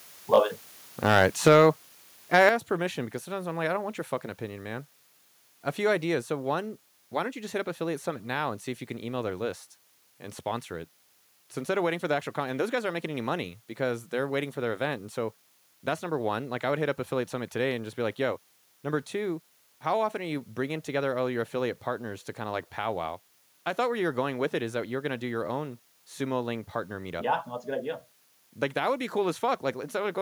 Love it. All right, so I ask permission because sometimes I'm like, I don't want your fucking opinion, man. A few ideas. So one, why don't you just hit up Affiliate Summit now and see if you can email their list and sponsor it? So instead of waiting for the actual con- and those guys aren't making any money because they're waiting for their event, and so that's number one. Like I would hit up Affiliate Summit today and just be like, yo. Number two, how often are you bringing together all your affiliate partners to kind of like powwow? I thought where you were going with it is that you're going to do your own Sumo Ling partner meetup. Yeah, no, that's a good idea. Like that would be cool as fuck. Like instead of going